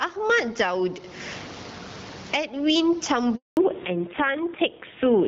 Ahmad Daud Edwin Thumboo and Tan Teck Soon